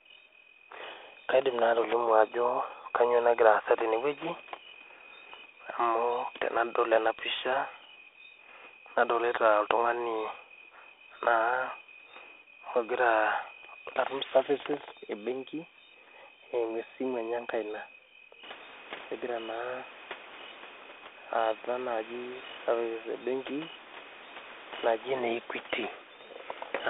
Kaidim naa atolimu ajo kanyoo nagiraasa tenewueji amuu tenadol ena pisha nadolita oltung'ani naa ogiraa atum services ebenki eimu esimu enye enkaina, egira naa aata naji  services ebenki naji ene equity.